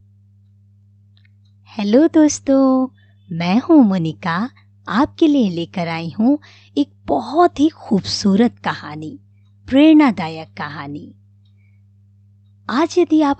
hello दोस्तों मैं हूँ मोनिका आपके लिए लेकर आई हूँ एक बहुत ही खूबसूरत कहानी प्रेरणादायक कहानी आज यदि आप